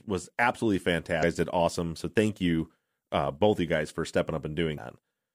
was absolutely fantastic. guys did awesome. So thank you, uh, both you guys, for stepping up and doing that.